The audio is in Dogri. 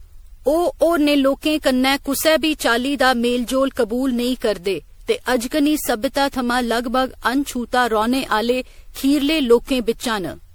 ओह्‌‌ होरनें लोकें कन्नै कुसै बी चाल्ली दा मेल जोल कबूल नेईं करदे ते अजकनी सभ्यता थमां लगभग अनछूह्‌ता रौह्‌‌‌ने आह्‌‌‌ले खीरले लोकें बिच्चा न।